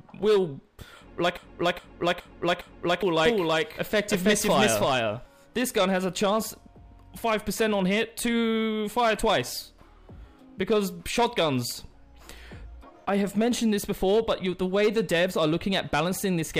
will like, cool, like effective misfire. This gun has a chance 5% on hit to fire twice. Because shotguns. I have mentioned this before, but you, the way the devs are looking at balancing this